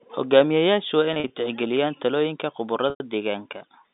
Hoggaamiyeyaashu waa inay tixgeliyaan talooyinka khubarada deegaanka.